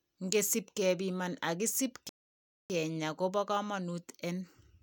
Ingesip kebiman ak kisip kinyaa kobo kamanut en